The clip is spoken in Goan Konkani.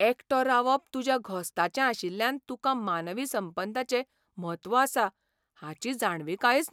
एकटो रावप तुज्या घोस्ताचें आशिल्ल्यान तुकां मानवी संबंदाचें म्हत्व आसा हाची जाणविकायच